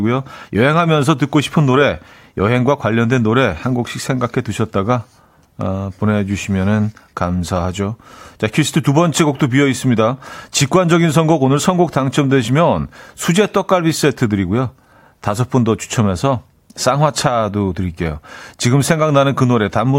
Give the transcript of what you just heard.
여행하면서 듣고 싶은 노래, 여행과 관련된 노래 한 곡씩 생각해 두셨다가 어, 아, 보내주시면 감사하죠. 자, 퀴즈트두 번째 곡도 비어 있습니다. 직관적인 선곡 오늘 선곡 당첨되시면 수제 떡갈비 세트 드리고요. 다섯 분 더 추첨해서 쌍화차도 드릴게요. 지금 생각나는 그 노래 단문